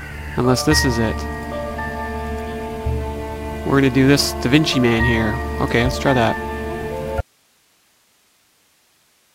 Unless this is it. We're gonna do this Da Vinci Man here. Okay, let's try that.